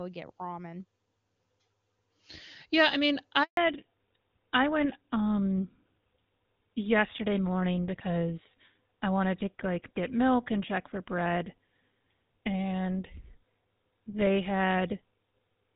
would get ramen. Yeah, I mean, I had I went um yesterday morning because I wanted to like get milk and check for bread and they had